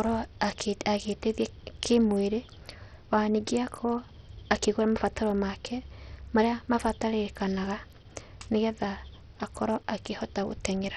agĩĩteithia kĩmwĩrĩ, o na ningĩ akorwo akĩgũra mabataro make marĩa mabatarĩrĩkanaga nĩgetha akorwo akĩhota gũteng'era